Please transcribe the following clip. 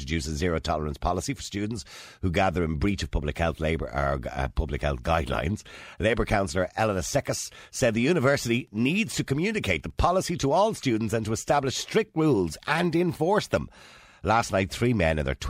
introduce a zero tolerance policy for students who gather in breach of public health labour or uh, public health guidelines. Labour councillor Elena Secas said the university needs to communicate the policy to all students and to establish strict rules and enforce them. Last night, three men in their